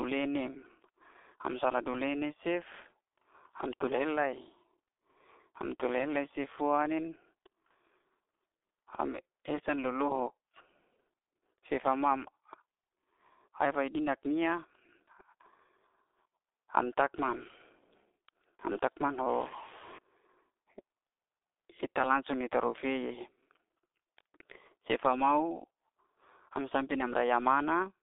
dule nem am salah dule nem cef am tu helay am tu lelay cef hua ai'nin am esa lo'lohok sefa ma, am lek am fa'di nak nia am tak am tak man ho eta langsung fe ye sefa mau am sampe nam ra ya'mana